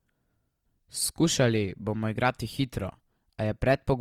Skušali bomo igrati hitro, a je predpogoj